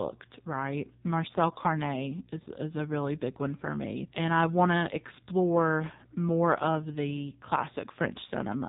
right? Marcel Carné is, is a really big one for me, and I want to explore more of the classic French cinema.